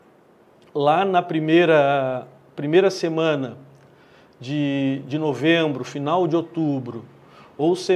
lá na primeira, primeira semana de, de novembro, final de outubro, ou